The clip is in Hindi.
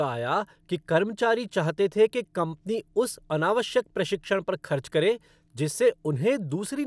आया कि कर्मचारी चाहते थे कि कंपनी उस अनावश्यक प्रशिक्षण पर खर्च करे जिससे उन्हें दूसरी